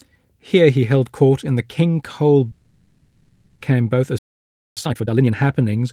Here he held court in the King Cole became both a site for Dalinian happenings